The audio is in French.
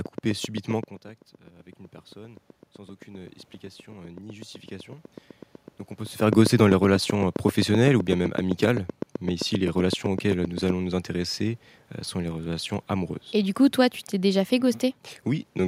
couper subitement contact euh, avec une personne sans aucune explication euh, ni justification. Donc on peut se faire ghoster dans les relations professionnelles ou bien même amicales, mais ici les relations auxquelles nous allons nous intéresser sont les relations amoureuses. Et du coup, toi, tu t'es déjà fait ghoster Oui, donc